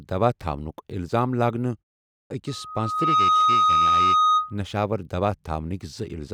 دَوا تھاونُک اِلزام لاگنہٕ ، تہٕ أکِس پنژتٔرہ ؤرِشہِ زنہِ آیہ نشآور دَوا تھاونکہِ زٕ اِلزام